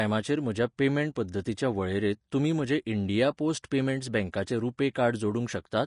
प्राइमाचेर म्हज्या पेमेंट पद्दतींच्या वळेरेंत तुमी म्हजें इंडिया पोस्ट पेमेंट्स बँकाचें रुपै कार्ड जोडूंक शकतात?